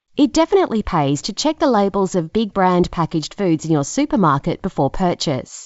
It definitely pays to check the labels of big brand packaged foods in your supermarket before purchase